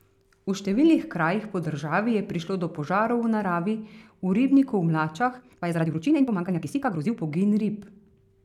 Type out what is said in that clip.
V številnih krajih po državi je prišlo do požarov v naravi, v ribniku v Mlačah pa je zaradi vročine in pomanjkanja kisika grozil pogin rib.